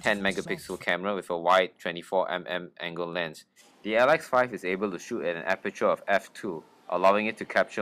10 megapixel camera with a wide 24mm angle lens. The LX5 is able to shoot at an aperture of f2 allowing it to capture